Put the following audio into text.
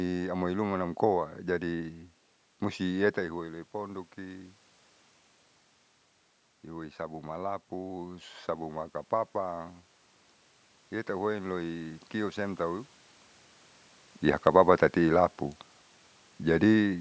ni amoilumanam koa jadi musi hieta hulaipodoki ihui sabun malapu, sabun makapapa ietahuenloi kiosian tau iyahapapa tati lapu jadi